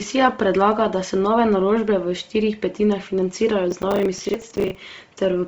Komisija predlaga, da se nove naložbe v štirih petinah financirajo z novimi sredstvi ter v